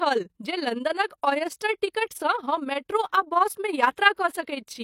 छल जे लंदनक ऑयस्टर टिकटसँ हम मेट्रो आ बस मे यात्रा कऽ सकैत छी।